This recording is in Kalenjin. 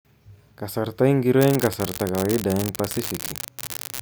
Kasarta ingiro eng kasarta kawaida eng Pasifiki